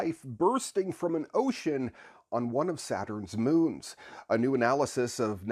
bursting from an ocean on one of Saturn's moons. A new analysis of